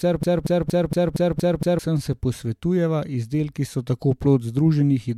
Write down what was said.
vsem se posvetujeva, izdelki so tako plod združenih